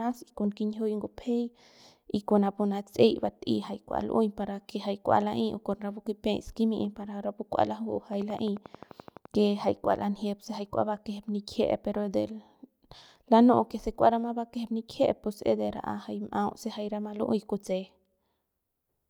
nanas y con kinjiuy ngupjey y con napu natsey bat'ey y jay kua lu'uey para que jay kua la'ey con rapu kipiay skimi'i para que rapu kua laju'u jay la'ey que jay kua lanjiep se kua bakejep nikjie pero de lanu'u se kua rama bakejep nikjie pus es de ran'a de m'au se jay rama lu'uey kutse.